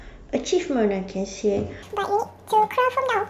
achievement I can say but you need to crawl from down